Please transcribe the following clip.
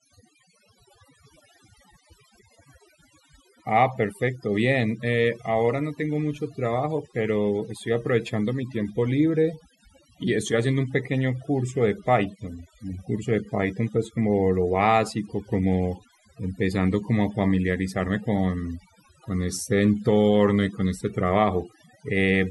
Ah, perfecto, bien. Eh, ahora no tengo mucho trabajo, pero estoy aprovechando mi tiempo libre y estoy haciendo un pequeño curso de Python. Un curso de Python pues como lo básico, como empezando como a familiarizarme con, con este entorno y con este trabajo. Eh,